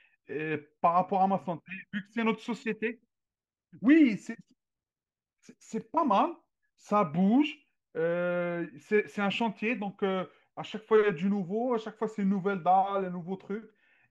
Et par rapport à ma santé, vu que c'est notre société, oui, c'est c'est- c'est pas mal. Ça bouge. Euh, c'est c'est un chantier. Donc, euh, à chaque fois, il y a du nouveau. À chaque fois, c'est une nouvelle dalle, un nouveau truc.